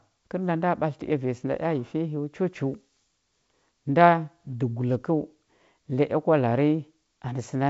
kər nda nda ɓatlətə ea vanya sə nda ea fiya hyo chochu nda duguləkəu lya kwa lari anə sə